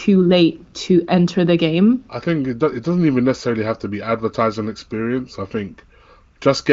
too late to enter the game. I think it, do- it doesn't even necessarily have to be advertising experience. I think just